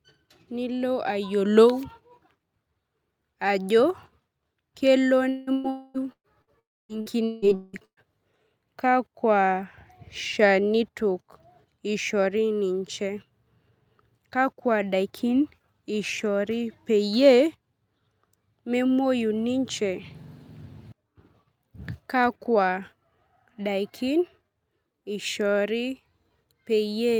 nilo ayiolou ajo kelo nemwoyu inkinejik kakwa shanito ishori ninche kakwa dakin ishori peyie memoi ninche kakwa dakin ishori peyie